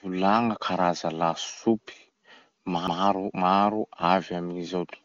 Mivolagna karaza lasopy maro maro avy amy zao